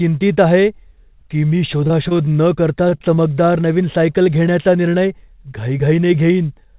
चिंतीत आहे की मी शोधाशोध न करता चमकदार नवीन सायकल घेण्याचा निर्णय घाईघाईने घेईन